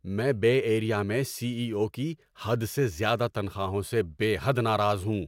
میں Bay Area میں C E O کی حد سے زیادہ تنخواہوں سے بے حد ناراض ہوں۔